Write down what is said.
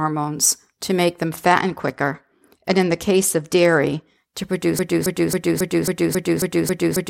hormones to make them fatten quicker, and in the case of dairy, to produce